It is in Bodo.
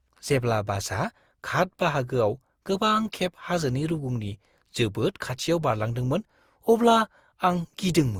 जेब्ला बासआ घाट बाहागोआव गोबां खेब हाजोनि रुगुंनि जोबोद खाथियाव बारलांदोंमोन अब्ला आं गिदोंमोन।